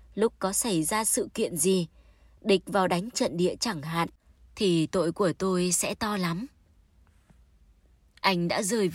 lúc có xảy ra sự kiện gì, địch vào đánh trận địa chẳng hạn, thì tội của tôi sẽ to lắm. Anh đã rời